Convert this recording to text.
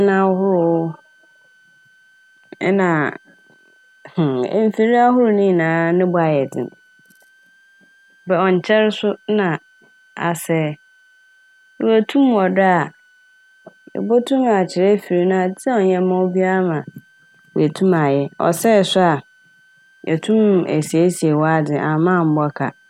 ahorow nna hm! Mfir ahorow ne nyinaa no bo ayɛ dzen. Ba- ɔnkyɛr so na asɛe, ewɔ tum wɔ do a ibotum akyerɛ efir no adze a ɔnyɛ mma wo bia ma oetum ɔayɛ. Ɔsɛe so a etum esiesie w'adze amma ammbɔ ka.